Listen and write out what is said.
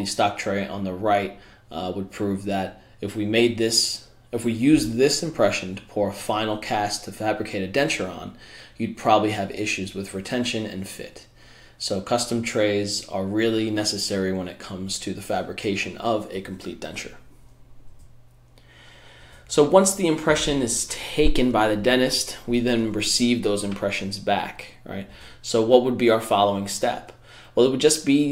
the stock tray on the right uh, would prove that if we made this, if we used this impression to pour a final cast to fabricate a denture on, you'd probably have issues with retention and fit. So custom trays are really necessary when it comes to the fabrication of a complete denture. So once the impression is taken by the dentist, we then receive those impressions back, right? So what would be our following step? Well, it would just be